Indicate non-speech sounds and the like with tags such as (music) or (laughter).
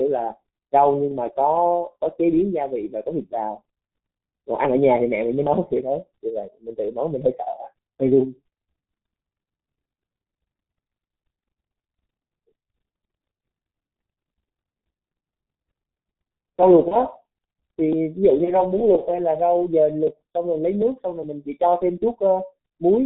là rau nhưng mà có có chế biến gia vị và có thịt vào còn ăn ở nhà thì mẹ mình mới nấu (laughs) kiểu thế như vậy mình tự món mình hơi sợ hơi run rau luộc á thì ví dụ như muống luộc hay là rau dền luộc xong rồi lấy nước xong rồi mình chỉ cho thêm chút ờ, muối